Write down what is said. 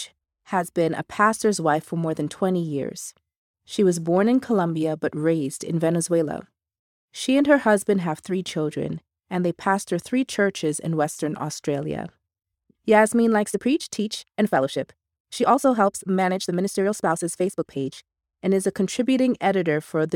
has been a pastor's wife for more than 20 years. She was born in Colombia but raised in Venezuela. She and her husband have three children, and they pastor three churches in Western Australia. Jasmin likes to preach, teach, and fellowship. She also helps manage the Ministerial Spouses Facebook page and is a contributing editor for the